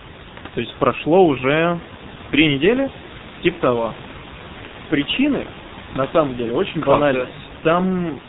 то есть прошло уже три недели, типа того. Причины, на самом деле, очень банальные. Там